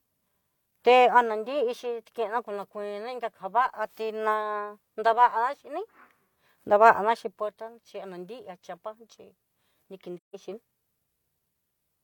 té anan nrixhí kina ko na kuen na inka kava'a tí ná nadana xhini nravana xhi puerta xhi anaria chapa xhi ni ki nrexhi